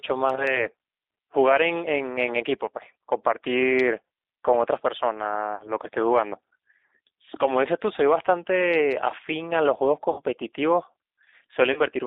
más de jugar en, en, en equipo, pues, compartir con otras personas lo que estoy jugando. S- Como dices tú, soy bastante afín a los juegos competitivos. Suelo invertir